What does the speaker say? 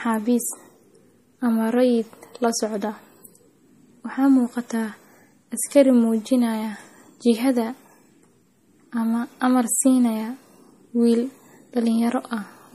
maxaabiis ama rayid la socda. Waxaa muuqata askari muujinaya jihada ama amar siinaya wiil dhalinyaro ah